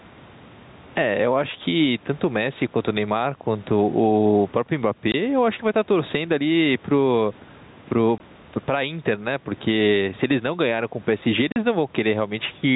É, eu acho que tanto o Messi quanto o Neymar, quanto o próprio Mbappé, eu acho que vai estar torcendo ali pro, pro, pra Inter, né? Porque se eles não ganharam com o PSG, eles não vão querer realmente que